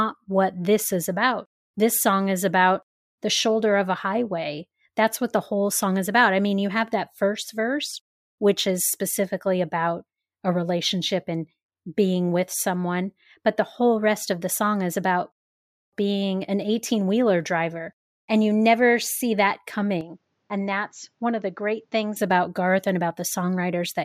what this is about. This song is about the shoulder of a highway that's what the whole song is about. I mean, you have that first verse, which is specifically about a relationship and being with someone, but the whole rest of the song is about being an 18 wheeler driver. And you never see that coming. And that's one of the great things about Garth and about the songwriters that